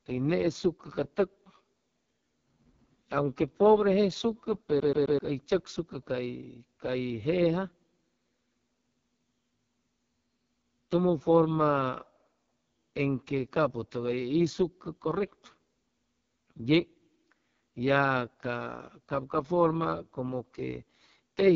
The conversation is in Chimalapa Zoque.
hʉy nesucʉ ca tʉk, aunque pobre jesuco pero hʉy chʉcsucʉ cay jeja tumʉ forma en que capʉtʉgay hʉy isucʉ correctu yeg ya cap ca forma como que teji